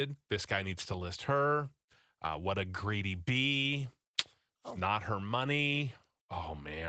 This guy needs to list her. Uh, what a greedy bee. Oh. Not her money. Oh man.